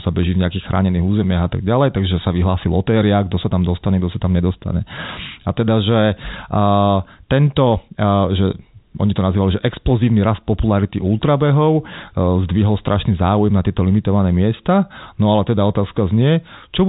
sa beží v nejakých chránených územiach a tak ďalej, takže sa vyhlási lotéria, kto sa tam dostane, kto sa tam nedostane. A teda, že uh, tento, uh, že oni to nazývali, že explozívny rast popularity ultrabehov, e, zdvihol strašný záujem na tieto limitované miesta, no ale teda otázka znie, čo